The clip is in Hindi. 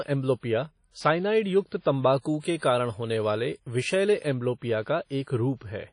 एंब्लोपिया, साइनाइड युक्त तंबाकू के कारण होने वाले विषैले एंब्लोपिया का एक रूप है।